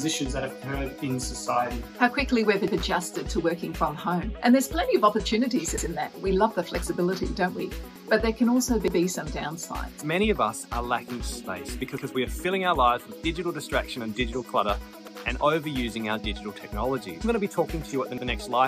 transitions that have occurred in society. How quickly we've adjusted to working from home. And there's plenty of opportunities in that. We love the flexibility, don't we? But there can also be some downsides. Many of us are lacking space because we are filling our lives with digital distraction and digital clutter and overusing our digital technology. I'm going to be talking to you at the Next Life